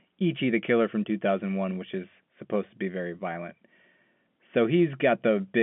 Ichi the Killer from 2001, which is supposed to be very violent. So he's got the